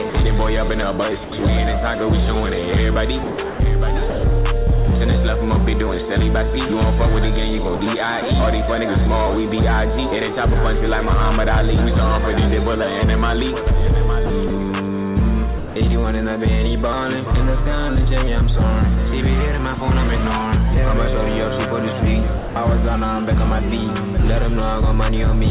Get that boy up in the bus. We in the taco, we showing it. Everybody. Tennis left, I'ma be doing silly by sea. You won't fuck with the gang, you gon' D.I.E. All these fun niggas small, we B.I.G. Hit a chopper punch like Muhammad Ali. We saw so unpredictable and in my league. Mm, 81 in the band, he ballin' In the sky, in the Jimmy, I'm soaring She be hitting my phone, I'm ignoring I'm a you up, she for the streets I was down, now I'm back on my feet Let them know I got money on me